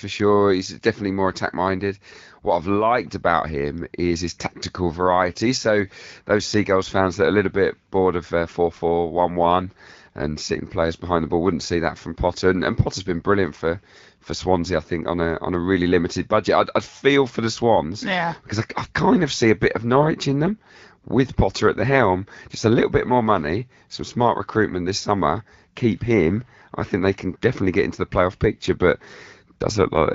for sure. He's definitely more attack minded. What I've liked about him is his tactical variety. So, those Seagulls fans that are a little bit bored of uh, 4 4 1 1 and sitting players behind the ball wouldn't see that from Potter. And, and Potter's been brilliant for, for Swansea, I think, on a on a really limited budget. I'd, I'd feel for the Swans, yeah, because I, I, kind of see a bit of Norwich in them, with Potter at the helm, just a little bit more money, some smart recruitment this summer, keep him. I think they can definitely get into the playoff picture, but does look like they